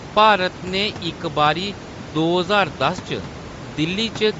भारत ने इक बारी दो ज्हार दस च दिल्ली च